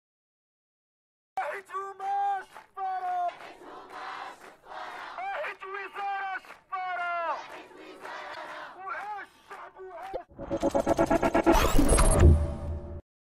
حيتوما شفارة حيتوما شفارة حيت وزارة شفارة حيت وزارة شفارة وعاش الشعب وعاش